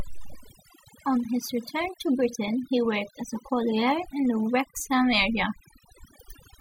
On his return to Britain he worked as a collier in the Wrexham area.